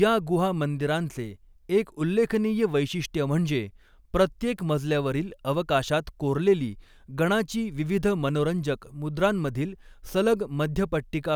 या गुहा मंदिरांचे एक उल्लेखनीय वैशिष्ट्य म्हणजे, प्रत्येक मजल्यावरील अवकाशात कोरलेली, गणाची विविध मनोरंजक मुद्रांमधील सलग मध्यपट्टिका